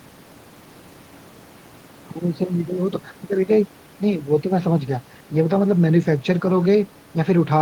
wholesale retail हो तो मतलब रिटेल नहीं वो तो मैं समझ गया ये बताओ मतलब मैन्युफैक्चर करोगे या फिर उठा